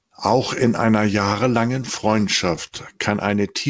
Auch in einer jahrelangen Freundschaft kann eine